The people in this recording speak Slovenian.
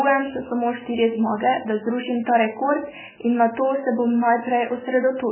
še samo štiri zmage, da zrušim ta rekord in na to se bom najprej osredotočila.